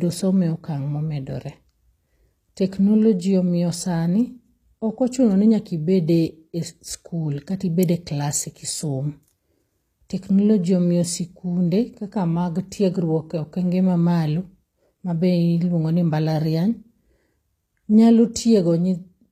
somo e okang' momedore. Teknoloji omio sani okochuno ni nyaka ibede es skul, kata ibede klas eki som. Teknoloji omio sikunde kaka mag tiegrwuok e okenge mamalo mabe iluongo ni mbalariany nyalo tiego